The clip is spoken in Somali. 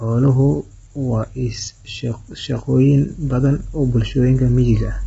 Xooluhu waa isha shaqooyin badan oo bulshooyinka miyiga ah.